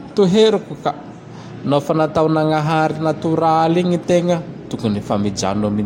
Toheriko ka! Nao fa natao-Nagnahary natoraly igny ategna tokony fa mijano